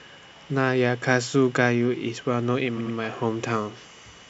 Nayakusa Gayu IS Well known in My Hometown